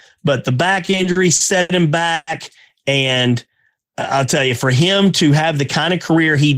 but the back injury set him back. And I'll tell you, for him to have the kind of career he